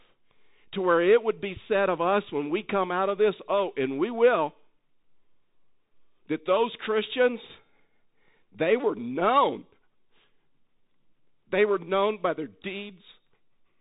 to where it would be said of us when we come out of this, oh, and we will, that those Christians, they were known. They were known by their deeds